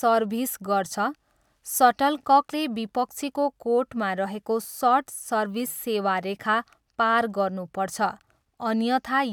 service गर्छ, सटलककले विपक्षीको कोर्टमा रहेको सर्ट सर्भिस सेवा रेखा पार गर्नुपर्छ अन्यथा